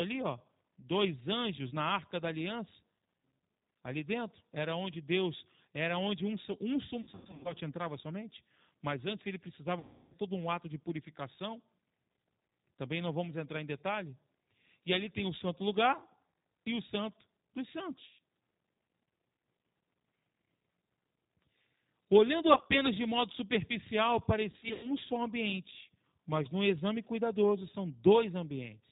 ali, ó? Dois anjos na arca da aliança. Ali dentro era onde Deus, era onde um, um sumo sacerdote entrava somente, mas antes ele precisava todo um ato de purificação. Também não vamos entrar em detalhe. E ali tem o santo lugar e o santo dos santos. Olhando apenas de modo superficial, parecia um só ambiente, mas num exame cuidadoso são dois ambientes.